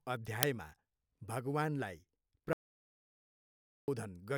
अध्यायमा भगवान्लाई सम्बोधन